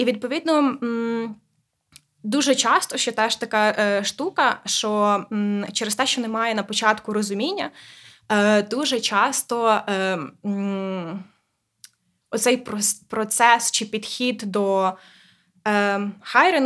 і відповідно. Дуже часто ще теж така е, штука, що м, через те, що немає на початку розуміння, е, дуже часто е, м, оцей процес чи підхід до Ем, хайрингу